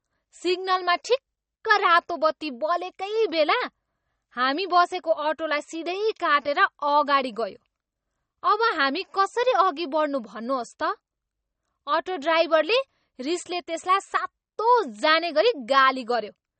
सिग्नलमा ठिक्क रातो बत्ती बलेकै बेला हामी बसेको अटोलाई सिधै काटेर अगाडि गयो। अब हामी कसरी अघि बढ्नु भन्नुहोस् त! अटो ड्राइभरले रिसले त्यसलाई सातो जानेगरी गाली गऱ्यो!